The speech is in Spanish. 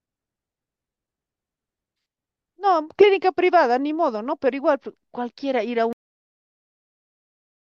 No, clínica privada, ni modo, ¿no? Pero igual, pu- cualquiera ir a un,